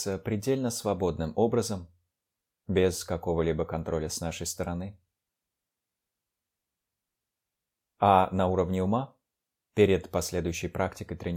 предельно свободным образом, без какого-либо контроля с нашей стороны. А на уровне ума, перед последующей практикой